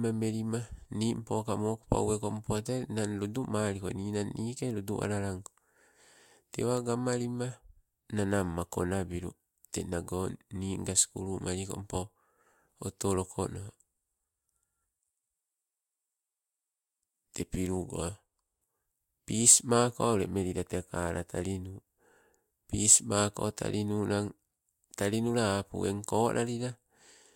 melima nimpoka mokopo uwekompo te nna. Ludumaliko ninang niike ludu alalanko. Tewa gamalima nanamma konabilu, nagoo ninga skulumali kompo otolokono, te pilugo pismako ule melila tee kala talinu, pismako tali nunang, talinula apu eng kala lalila